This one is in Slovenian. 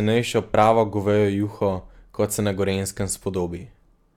cenejšo pravo govejo juho, kot se na Gorenjskem spodobi.